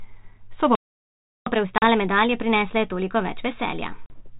So pa preostale medalje prinesle toliko več veselja.